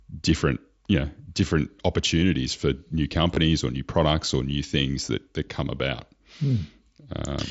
different you know different opportunities for new companies or new products or new things that that come about. Hmm. Um,